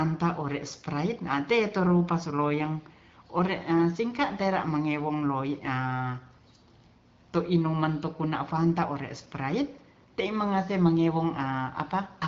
fanta ore sprite nate taru pasuloyang ore singka mangewong lou a to inoman to kona fanta ore sprite te magase mangemo